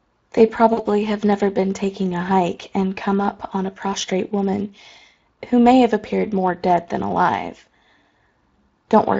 They probably have never been taking a hike and come up on a prostrate woman who may have appeared more dead than alive. Don't